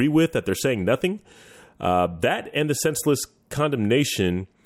with, that they're saying nothing. Uh, that and the senseless condemnation